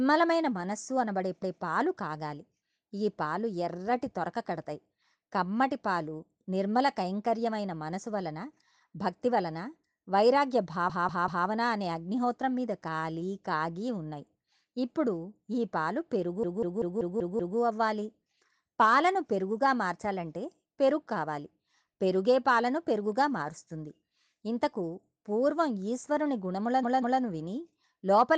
నిర్మలమైన మనస్సు అనబడే పాలు కాగాలి ఈ పాలు ఎర్రటి తొరక కడతాయి కమ్మటి పాలు నిర్మల కైంకర్యమైన మనసు వలన భక్తి వలన వైరాగ్య భావన అనే అగ్నిహోత్రం మీద కాలి కాగి ఉన్నాయి ఇప్పుడు ఈ పాలు పెరుగు అవ్వాలి పాలను పెరుగుగా మార్చాలంటే పెరుగు కావాలి పెరుగే పాలను పెరుగుగా మారుస్తుంది ఇంతకు పూర్వం ఈశ్వరుని గుణములను విని లోపల